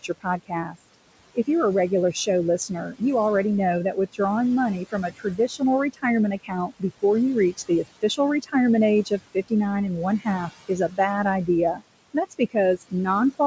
podcast. If you're a regular show listener, you already know that withdrawing money from a traditional retirement account before you reach the official retirement age of 59 and one half is a bad idea. That's because non qualified